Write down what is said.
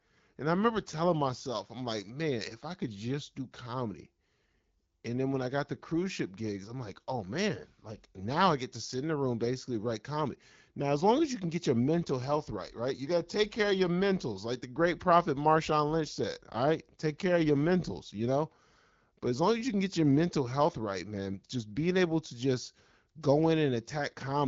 And I remember telling myself, I'm like, man, if I could just do comedy. And then when I got the cruise ship gigs, I'm like, oh man, like now I get to sit in the room basically write comedy. Now, as long as you can get your mental health right, right? You got to take care of your mentals, like the great prophet Marshawn Lynch said, all right? Take care of your mentals, you know? But as long as you can get your mental health right, man, just being able to just go in and attack comedy,